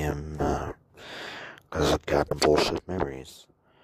uh, because goddamn bullshit memories